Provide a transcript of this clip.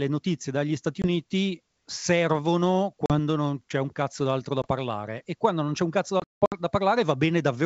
le notizie dagli Stati Uniti servono quando non c'è un cazzo d'altro da parlare e quando non c'è un cazzo d'altro par- da parlare va bene davvero